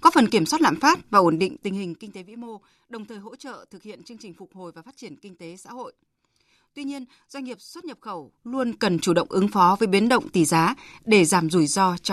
có phần kiểm soát lạm phát và ổn định tình hình kinh tế vĩ mô, đồng thời hỗ trợ thực hiện chương trình phục hồi và phát triển kinh tế xã hội. Tuy nhiên, doanh nghiệp xuất nhập khẩu luôn cần chủ động ứng phó với biến động tỷ giá để giảm rủi ro